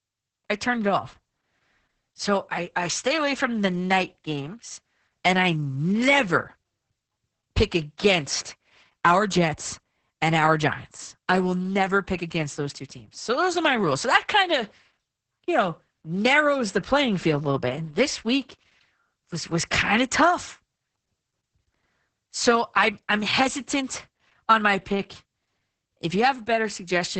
I turned it off. So I, I stay away from the night games and I never pick against our Jets and our Giants. I will never pick against those two teams. So those are my rules. So that kind of, you know, narrows the playing field a little bit. And this week, was was kind of tough. So I'm I'm hesitant on my pick. If you have a better suggestion